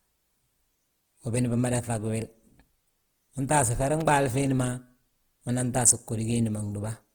ubini mada ŧagi wil. Untaasi ferin ɓaali fiindi ma, unan taasi ghódi giindi ma gdúba.